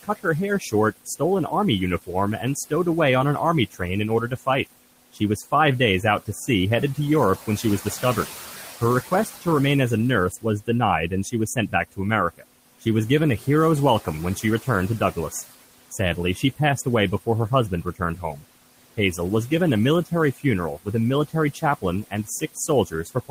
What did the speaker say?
cut her hair short, stole an army uniform, and stowed away on an army train in order to fight. She was five days out to sea, headed to Europe when she was discovered. Her request to remain as a nurse was denied, and she was sent back to America. She was given a hero's welcome when she returned to Douglas. Sadly, she passed away before her husband returned home. Hazel was given a military funeral with a military chaplain and six soldiers for